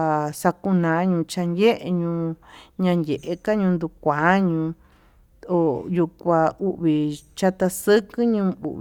kuá takuñanu chande ñuu ñanyeka yanyukua ñuu ho yukua uvii yataxeka ñuu kuvii